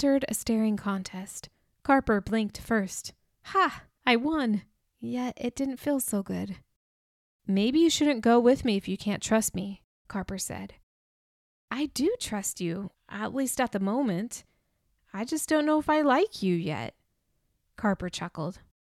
entered a staring contest. Carper blinked first. Ha! I won! Yet it didn't feel so good. Maybe you shouldn't go with me if you can't trust me, Carper said. I do trust you, at least at the moment. I just don't know if I like you yet. Carper chuckled.